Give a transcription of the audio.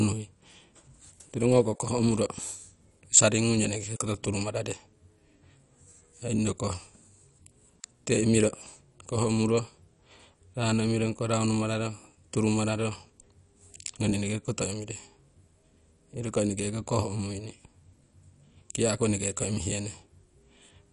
unui, tirugoko koh umuro saling ngung yo eneke koto turumarare oyingno koh tikite imiro koh umuro ranoo imiro raunu mararo ngoni eneke koto imire. Iroko eneke koh umuini kiyaku eneke ko imihene